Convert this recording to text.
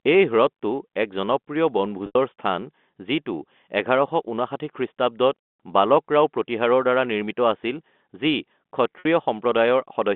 এই হ্ৰদটো এক জনপ্ৰিয় বনভোজৰ স্থান, যিটো ১১৫৯ খ্ৰীষ্টাব্দত বালক ৰাও প্ৰতিহাৰৰ দ্বাৰা নিৰ্মিত আছিল, যি ক্ষত্ৰিয় সম্প্ৰদায়ৰ